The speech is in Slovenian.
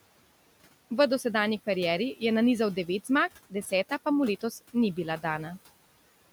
V dosedanji karieri je nanizal devet zmag, deseta pa mu letos ni bila dana.